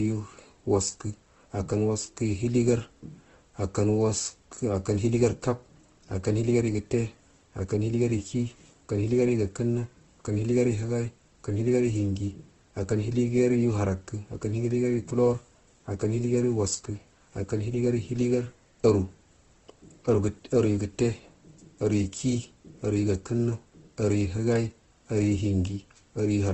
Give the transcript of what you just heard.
waskə akkan waskəyu hiligar akkan hiligar kab akkan hiligarya gətte akkau hiligaryu kii akkan hiligaryu gakənnə akkan hiligeryu higai akkan hiligaryu hinji akkan hiligaryu hiligar aru aruya gətte aruyu kii arugu gaskənnə aruyu higai arayu hiyi aruya